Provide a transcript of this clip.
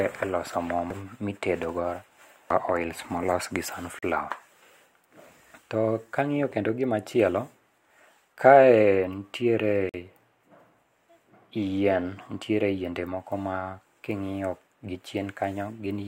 e loso moo m mitedo go, oils molos gi sunflower. To kang'io kendo gima chielo, kae ntiere yien, ntiere yiende moko ma king'io gi chien kanyo gin